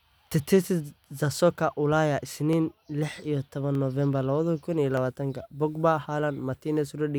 Tetesi za Soka Ulaya Isniin lix iyo tawan novembar lawadha kun iyo lawatanka: Pogba, Haaland, Martinez,